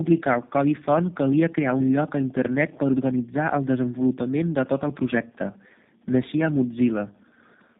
publicar el codi font calia crear un lloc a Internet per organitzar el desenvolupament de tot el projecte: naixia Mozilla.